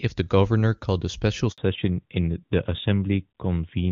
if the governor called for a special session is the Assembly convened